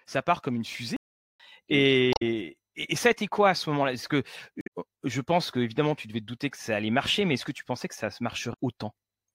ça part comme une fusée. Mm. Et, ça a été quoi à ce moment-là Est-ce que je pense que évidemment tu devais te douter que ça allait marcher, mais est-ce que tu pensais que ça se marcherait autant